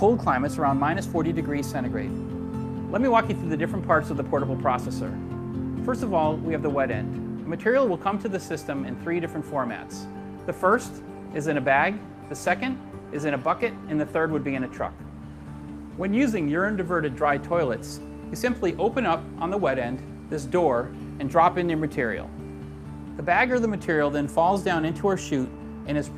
cold climates around minus 40 degrees centigrade. Let me walk you through the different parts of the portable processor. First of all, we have the wet end. The material will come to the system in three different formats. The first is in a bag, the second is in a bucket, and the third would be in a truck. When using urine-diverted dry toilets, you simply open up on the wet end this door, and drop in your material. The bag or the material then falls down into our chute and is